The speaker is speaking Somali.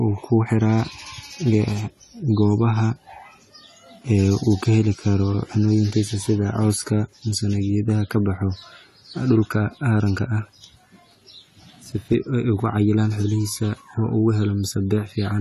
uu kuxiraa gobaha uu kaheli karo cuneoyinkisa sida cowska misene gedaha kaboxo dhulka aranka ah sifoy kucayilan xoolahisa oo ugu helo miseni dhaq fican